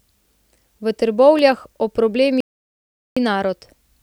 V Trbovljah o problemih tudi narod.